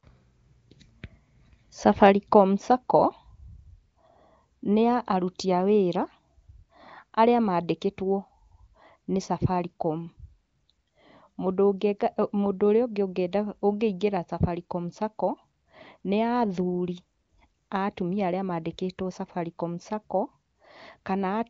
Safaricom Sacco nĩ ya aruti a wĩra arĩa mandĩkĩtwo nĩ Safaricom. Mũndũ ũngĩka mũndũ ũrĩa ũngĩ ũngĩingĩra Safaricom Sacco nĩ athuri a atumia arĩa mandĩkĩtwo Safaricom Sacco kana